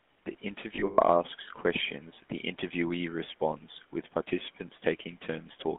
The interviewer asks questions, the interviewee responds, with participants taking turns talking.